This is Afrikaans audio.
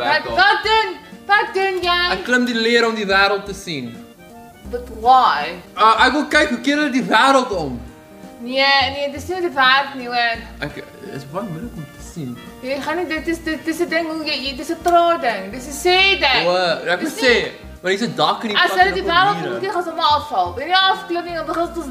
wat, wat, die wat, die wat, om die wereld But why? Uh, ah, ik wil kijken hoe kinderen die wereld om. Nee, nee, dit is niet de wereld, wel. Oké, het is wel moeilijk om te zien. Je gaat niet, dit is, dit is een ding, hoe je dit is een pro-ding, dit is een zee-ding. Wow, ik moet zeggen. Maar hier is een dak in die Als jij die wereld om moeten gaan, ze allemaal afval. Ben je afklimming, dan begint het ons niet